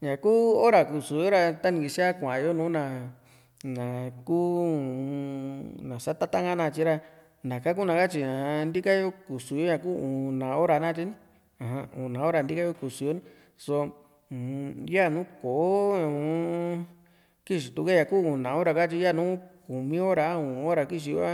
ña kuu hora kusu yo ta kua´yo nùù na kuu u-m na satata ka nakatye ra na´ka kuu ná katyi ntika yo kusu yo ña ku una hora nakatye ni aja una hora ntika yo kusu yo ni só u´yanu kò´o uu-n kixituku´e ñaku una hora hatyi yanu kumi hora a u´un hora kixi yo a